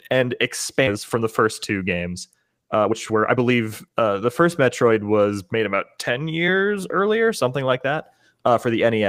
and expanded ideas from the first two games, uh, which were, I believe, uh, the first Metroid was made about 10 years earlier, something like that, uh, for the